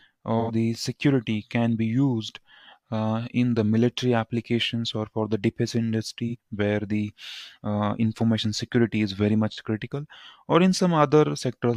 or the security can be used uh, in the military applications or for the defense industry where the uh, information security is very much critical or in some other sectors